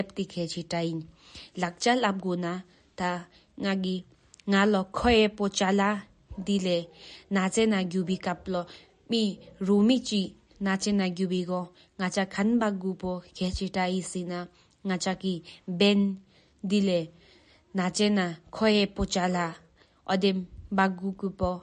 ལས་སྔ་ང་གི་ད་ལྷ་སྡུ་སྟངས་དཔའ་སྒྲོ་སྟིས་ཚེས་མཚང་དེ་ཆུ་སྤེལ་ན་ཐོམ་ཅནེ་དམའ་དབའ་སམ་ཚེས་ཉོ་སྨོས་སྒྲ་ཆུ་ཧེ་ཁལ་ལྡེ་ཁོང་ཐེན་ཤེས་ཨིན།